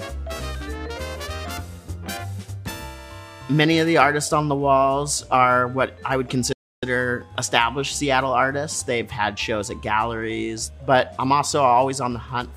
Many of the artists on the walls are what I would consider established Seattle artists. They've had shows at galleries, but I'm also always on the hunt